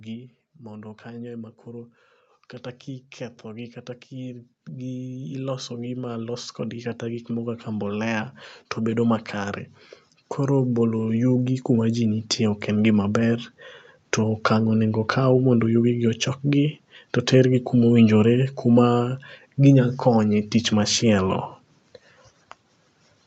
mondo kanyo ema koro kata kiketho gi kata ki ilosogi malos kodgi kata gik moko kaka mbolea to bedo makare. Koro bolo yugi kuma jii nitie oken gima er to okang onego okao mar choko yugi gi to ter kuma owinjore kuma ginya konyo e tich machielo